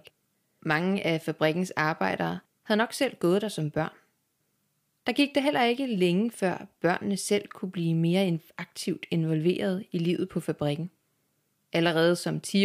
Mange af fabrikkens arbejdere havde nok selv gået der som børn. Der gik det heller ikke længe før børnene selv kunne blive mere aktivt involveret i livet på fabrikken. Allerede som